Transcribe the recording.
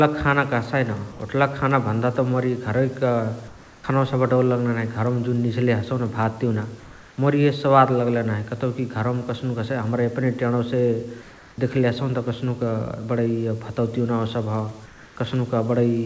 खान कसाइन होटलक खान भन्दा त मोर इअ घरवैक खानवा सबह डौल लगलही नाही । घरवमा जुन निझले हसहु न भात तिउना मोर इहे सवाद लगलही नाही । कतउकी घरवमा कसनुक हसइ हमरा एपने टेणवसे देखले हसहुनत कसनुक बणइ एबे भतवा तिउनावा सबह । कसनुक बणइ